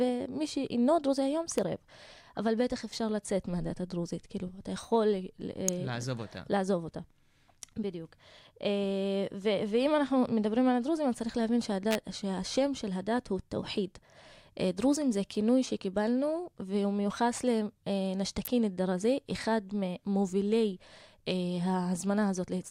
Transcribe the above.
ומי שאינו דרוזי היום סירב. אבל בטח אפשר לצאת מהדת הדרוזית, כאילו, אתה יכול... אה, לעזוב אותה. לעזוב אותה. בדיוק. ואם אנחנו מדברים על הדרוזים, אז צריך להבין שהדת, שהשם של הדת הוא תאוחיד. אה, דרוזים זה כינוי שקיבלנו, והוא מיוחס לנשתקין א-דרזי, אחד ממובילי אה, ההזמנה הזאת